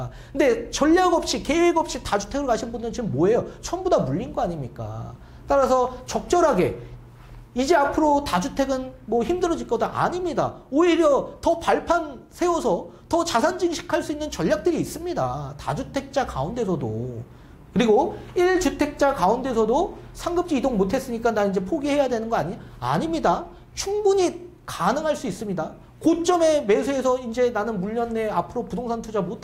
근데 전략 없이 계획 없이 다주택으로 가신 분들은 지금 뭐예요? 전부 다 물린 거 아닙니까? 따라서 적절하게 이제 앞으로 다주택은 뭐 힘들어질 거다 아닙니다. 오히려 더 발판 세워서 더 자산 증식할 수 있는 전략들이 있습니다. 다주택자 가운데서도 그리고 1주택자 가운데서도 상급지 이동 못했으니까 나 이제 포기해야 되는 거 아니? 아닙니다. 충분히 가능할 수 있습니다. 고점에 매수해서 이제 나는 물렸네 앞으로 부동산 투자